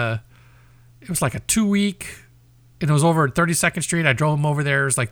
a it was like a two week and it was over at 32nd street i drove him over there There's like